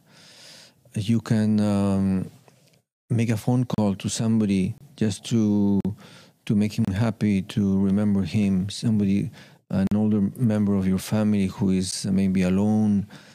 You can um, make a phone call to somebody just to to make him happy, to remember him. Somebody, an older member of your family who is maybe alone,